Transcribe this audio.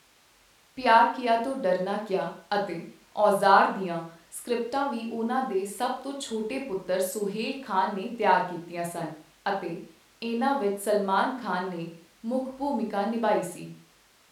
ਪਿਆਰ ਕੀਆ ਤੋ ਡਰਨਾ ਕਯਾ' ਅਤੇ 'ਔਜ਼ਾਰ' ਦੀਆਂ ਸਕ੍ਰਿਪਟਾਂ ਵੀ ਉਹਨਾਂ ਦੇ ਸਭ ਤੋਂ ਛੋਟੇ ਪੁੱਤਰ ਸੋਹੇਲ ਖਾਨ ਨੇ ਤਿਆਰ ਕੀਤੀਆਂ ਸਨ ਅਤੇ ਇਹਨਾਂ ਵਿੱਚ ਸਲਮਾਨ ਖਾਨ ਨੇ ਮੁੱਖ ਭੂਮਿਕਾ ਨਿਭਾਈ ਸੀ।